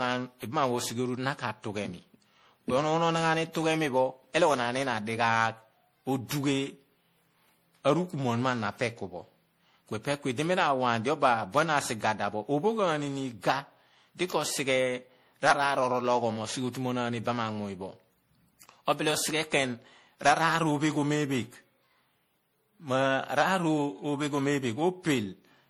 ghan, ibaama muny pho isighe oru di na ka tughe mi so onuun onaghan itughemi pho eleghonaan inna dighaagh odughe aru kumuan pho a na pa ekupho. Kuipe kidi mi ra wa ghaghan mo oboh abuen a sigada pho ophoogh ghaanini gha di ko sighe raaraar orologhoom osighe otumo naan ibra ama muny pho. obile osighe kee̱n r`aar opheghom ephegh, mo ophel.